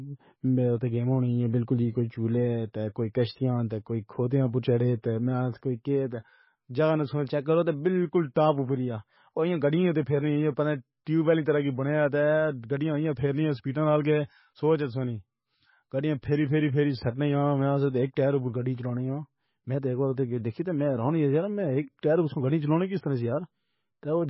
گیم ہونی اے۔ بالکل وی کوئی جھولے تو کوئی کشتیاں تو کوئی کھوڈے نیں۔ پُچھیے تو میں کوئی دے جان سُن۔ چیک کرو تو بالکل ٹاپ پر ہی ہو یا گھٹی ہوندی پھر نئیں پڑدا۔ ٹیوبویل دی طرح بنایا اے تو گھڑیاں ہوئیاں پھر نئیں سویٹینڈ دے سوچ سونی گھٹیا پھری پھری پھری ستایا میں اک ٹائر گاڑی چلانی ہو۔ میں تو اک ہور دیکھی تو میں رونے سے نہ میں اک ٹائر گھٹی چلانے دی کوشش یار اوہ